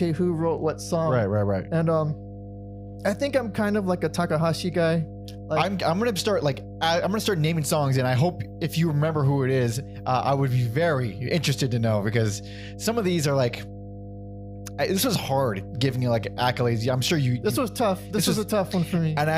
who wrote what song. Right, right, right. And um, I think I'm kind of like a Takahashi guy. Like, I'm I'm gonna start like I, am gonna start naming songs, and I hope if you remember who it is, uh, I would be very interested to know because some of these are like. I, this was hard giving you like accolades. I'm sure you. This you, was tough. This, this was, was, a tough one for me. And I